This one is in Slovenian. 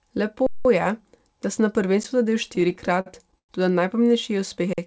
Lepo je, da sem na prvenstvu zadel štirikrat, toda najpomembnejši je uspeh